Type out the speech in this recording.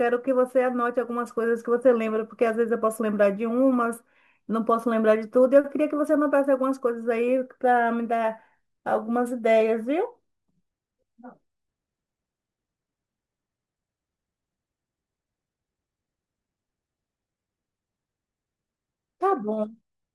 quero que você anote algumas coisas que você lembra, porque às vezes eu posso lembrar de umas, não posso lembrar de tudo. Eu queria que você anotasse algumas coisas aí para me dar algumas ideias, viu? Tá bom.